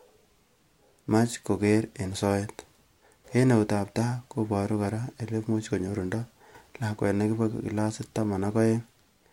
kamach koker eng soet en eutab taa koboru kora elemuch konyorundo lakwet nebo clasit taman ak oeng